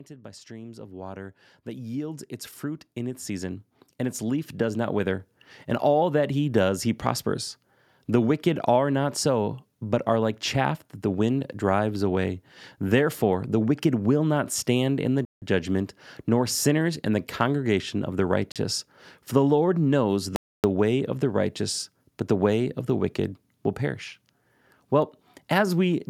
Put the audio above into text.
by streams of water that yields its fruit in its season and its leaf does not wither. And all that he does, he prospers. The wicked are not so, but are like chaff that the wind drives away. Therefore, the wicked will not stand in the judgment, nor sinners in the congregation of the righteous. For the Lord knows the way of the righteous, but the way of the wicked will perish. Well, as we